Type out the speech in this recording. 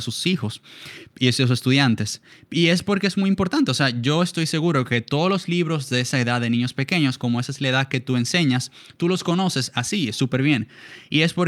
a sus hijos y a sus estudiantes. Y es porque es muy importante. O sea, yo estoy seguro que todos los libros de esa edad de niños pequeños, como esa es la edad que tú enseñas, tú los conoces así, súper bien. Y es porque